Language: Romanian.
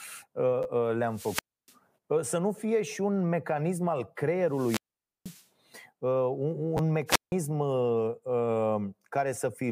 uh, uh, le-am să nu fie și un mecanism al creierului un mecanism care să fi